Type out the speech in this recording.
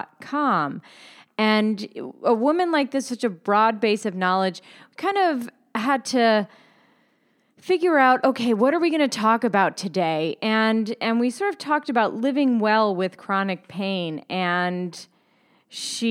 And a woman like this, such a broad base of knowledge, kind of had to figure out okay what are we going to talk about today and and we sort of talked about living well with chronic pain and